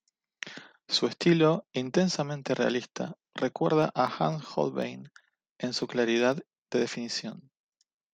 Su estilo intensamente realista recuerda a Hans Holbein en su claridad de definición.